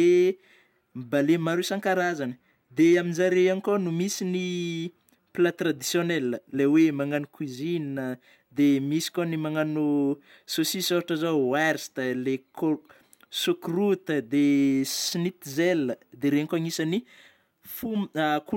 bale balé maro isankarazany; dia aminjareo any koa no misy ny plat traditionnelle ilay hoe magnano cuisine dia misy koa ny magnagno saosisy ohatra zao werst, le cor- choucroute de shnitzel dia iregny koa agnisan'ny fo-